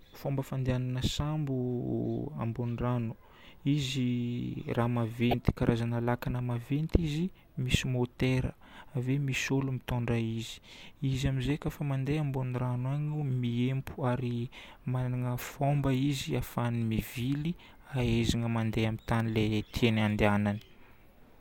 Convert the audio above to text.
Fomba fandehanana sambo ambonin'ny rano. Izy raha maventy, karazagna lakana maventy izy misy môtera. Ave misy olo mitondra izy. Izy amin'izay kafa mandeha ambonin'ny rano agny miempo ary magnana fomba izy ahafahany mivily, ahaizany mandeha amin'ny tany lay tiany handehanana.